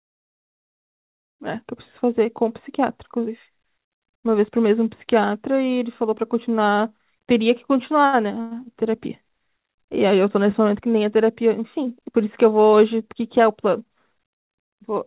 é, que eu preciso fazer com o psiquiatra, inclusive. Uma vez por mês um psiquiatra e ele falou pra continuar, teria que continuar, né, a terapia. E aí eu tô nesse momento que nem a terapia, enfim, por isso que eu vou hoje, porque que que é o plano? Vou-